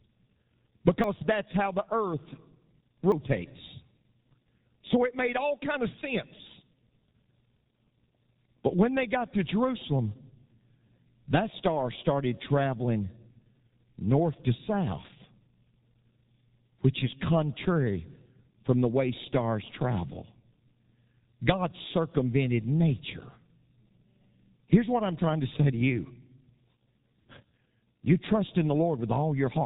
because that's how the earth rotates. So it made all kind of sense. But when they got to Jerusalem, that star started traveling north to south, which is contrary from the way stars travel. God circumvented nature. Here's what I'm trying to say to you you trust in the Lord with all your